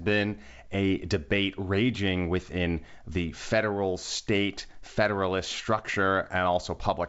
been a debate raging within the federal, state, federalist structure and also public